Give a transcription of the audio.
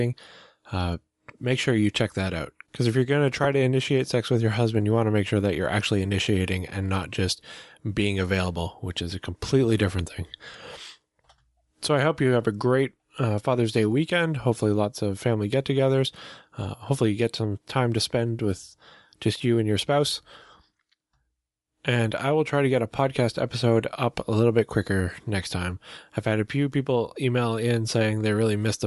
Uh, make sure you check that out. Because if you're going to try to initiate sex with your husband, you want to make sure that you're actually initiating and not just being available, which is a completely different thing. So I hope you have a great uh, Father's Day weekend. Hopefully, lots of family get togethers. Uh, hopefully, you get some time to spend with just you and your spouse. And I will try to get a podcast episode up a little bit quicker next time. I've had a few people email in saying they really missed the